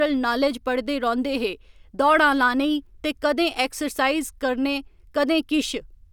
knowledge पढ़दे रौंह्‌दे हे दौड़ां लानै ई ते कदें ऐक्सर्साइज करने कदें किश